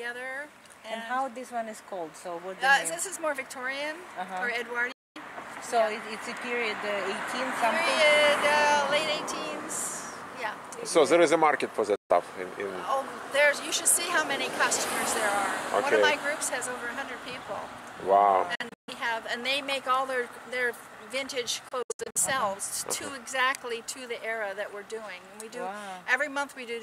together. And, and, how this one is called? So what? Uh, this is more Victorian uh -huh. or Edwardian. So yeah. it, it's a period 18 something. Period. Uh, so there is a market for that stuff. In, in oh, there's. You should see how many customers there are. Okay. One of my groups has over 100 people. Wow. And we have, and they make all their their vintage clothes themselves uh-huh. to exactly to the era that we're doing. And we do wow. every month we do